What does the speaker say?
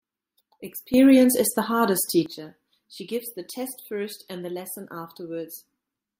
Experience is the hardest teacher. She gives the test first and the lesson afterwards.